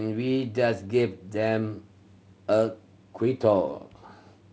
we just gave them a quote